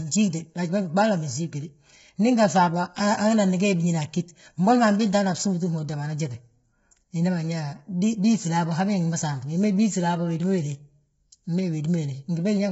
binjíigite, a ɓaali ma wi binsiigi wéde. Ndi ngaŧ habo, han gidan ñína a ggít, mboli mo antinte hana bsúmbuuti hóda ma, anan jéte, inan ma nyaa, habe ingima yaa biŧala habéle, inma yaa wédi ma wéle. Ngi bége